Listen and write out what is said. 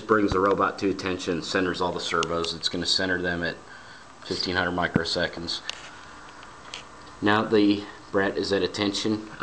brings the robot to attention, centers all the servos. It's going to center them at 1500 microseconds. Now the Brat is at attention.